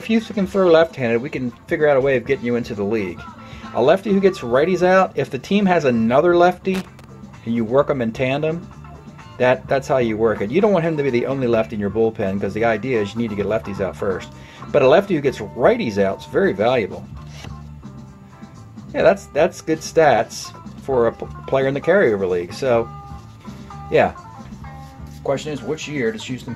if you can throw left handed, we can figure out a way of getting you into the league. A lefty who gets righties out, if the team has another lefty and you work them in tandem, that that's how you work it. You don't want him to be the only lefty in your bullpen because the idea is you need to get lefties out first. But a lefty who gets righties out is very valuable. Yeah, that's that's good stats for a player in the carryover league. So, yeah. Question is, which year does Houston